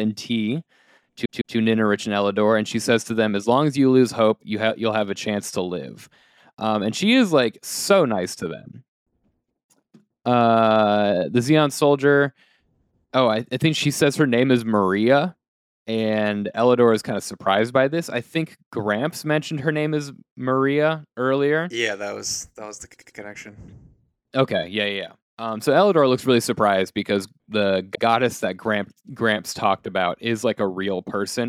and tea to Ninorich and Elidor, and she says to them, "As long as you lose hope, you ha- you'll have a chance to live." Um, and she is like so nice to them. Uh, the Zeon soldier. Oh, I, I think she says her name is Maria and Elidor is kind of surprised by this. I think Gramps mentioned her name is Maria earlier. Yeah, that was that was the connection. Okay, yeah, yeah. Um, so Elidor looks really surprised because the goddess that Gramp, Gramps talked about is like a real person,